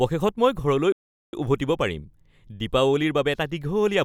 অৱশেষত মই ঘৰলৈ উভতিব পাৰিম। দীপাৱলীৰ বাবে এটা দীঘলীয়া